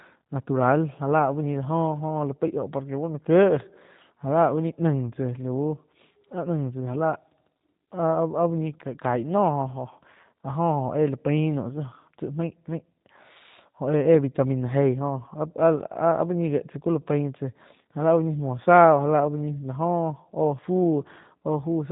natural já la uh ñi la oh la paih oh por que bu noh kiéh já uh ñi naih tsáh lauh áh naih tsá já lah áh-áh uh ñih cai noh jo áh jo oh éh paih noh tsi mai-mai oh éh-éh vitamina eih oh áh-áh uh ñi gie tsáh ku la pain tsáh já la áh uh ñi muoh záh já la áh uh ñi la oh, óh fu